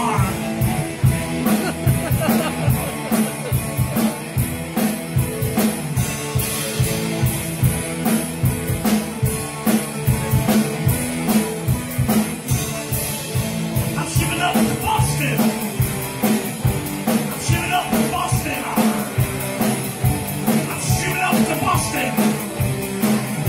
arm.